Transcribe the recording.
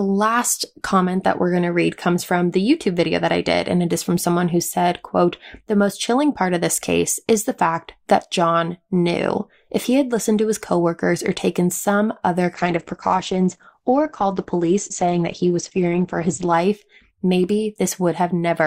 last comment that we're going to read comes from the YouTube video that I did and it is from someone who said, quote, "The most chilling part of this case is the fact that John knew. If he had listened to his coworkers or taken some other kind of precautions or called the police saying that he was fearing for his life, maybe this would have never